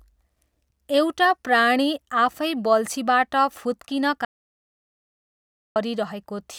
एउटा प्राणी आफै बल्छीबाट फुत्किनका गरिरहेको